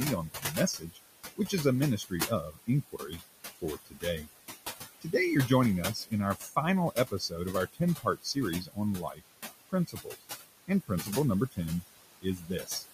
me on The Message, which is a ministry of inquiry for today. Today, you're joining us in our final episode of our 10 part series on life principles. And principle number 10 is this